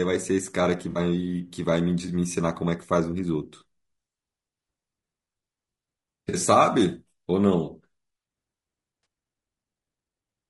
vai ser esse cara que vai, que vai me, me ensinar como é que faz um risoto. Você sabe ou não?